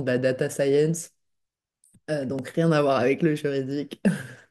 de la data science. Euh, donc, rien à voir avec le juridique.